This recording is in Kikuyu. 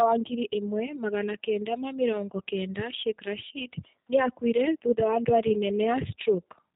wa ngiri ĩmwe magana kenda ma mĩrongo kenda Sheikh Rashid, nĩakũire thutha wa ndwari nene ya stroke